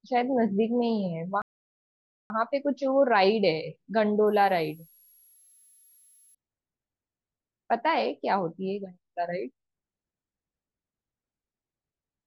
शायद नजदीक में ही है वहां पे कुछ वो राइड है गंडोला राइड पता है क्या होती है गंडोला